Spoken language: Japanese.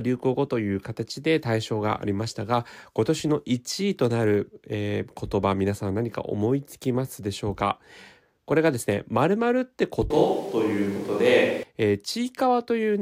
流行語という形で対象がありましたが、今年の1位となる、えー、言葉、皆さん何か思いつきますでしょうかこれがですね、〇〇ってことということで、えー、ちいかわという